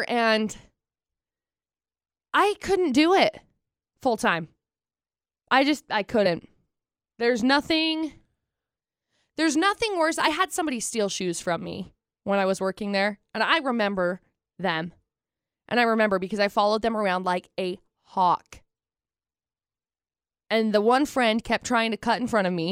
and I couldn't do it full time. I just I couldn't. There's nothing. There's nothing worse. I had somebody steal shoes from me when I was working there, and I remember them, and I remember because I followed them around like a hawk and the one friend kept trying to cut in front of me